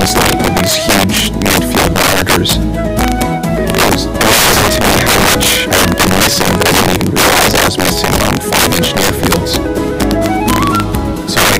like with these huge midfield monitors. It was amazing to me how much I had been missing that I didn't even realize I was missing on 5-inch near fields. So when it